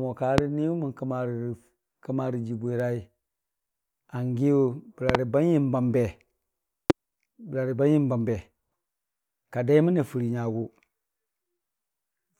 karəniwʊ mən kəma rə rəjii bwirai angiyʊ bərarə bamyəm bambe bərarə bam yəmbam be ka daiməna fərii nyagʊ,